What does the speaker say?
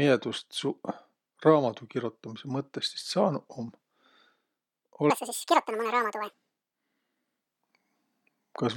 Miä sis tuust suq raamadu kirotamisõ mõttõst saanuq um? Olõt sa sis kirotanuq mõnõ raamadu vai? Kasvai